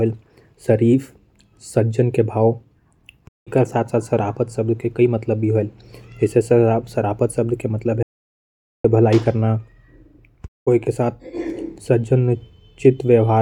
भाव